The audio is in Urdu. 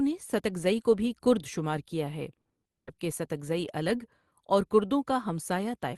نے ساتکزئی کو بهی کرد شمار کیا ہے، جبکه ساتکزئی الگ اور کردوں کا همسایه